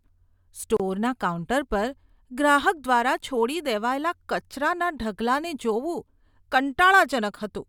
સ્ટોરના counter પર ગ્રાહક દ્વારા છોડી દેવાયેલા કચરાના ઢગલાને જોવું કંટાળાજનક હતું.